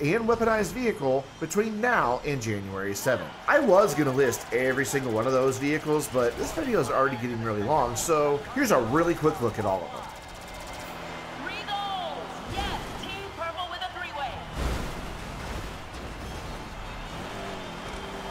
and weaponized vehicle between now and January 7th. I was going to list every single one of those vehicles, but this video is already getting really long, so here's a really quick look at all of them.